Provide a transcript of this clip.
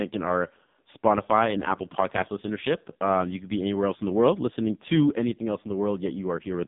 thanking our Spotify and Apple Podcast listenership. Uh, you could be anywhere else in the world listening to anything else in the world, yet you are here with